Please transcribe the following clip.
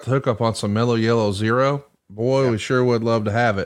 the hookup on some mellow yellow zero, boy, yeah. we sure would love to have